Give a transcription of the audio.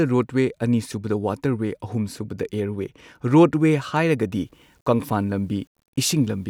roadway, ꯑꯅꯤꯁꯨꯕꯗ waterway, ꯑꯍꯨꯝꯁꯨꯕꯗ airway roadway ꯍꯥꯏꯔꯒꯗꯤ ꯀꯪꯐꯥꯟ ꯂꯝꯕꯤ, ꯏꯁꯤꯡ ꯂꯝꯕꯤ